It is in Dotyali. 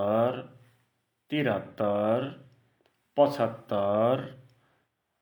त्रिहत्तर, पचहत्तर,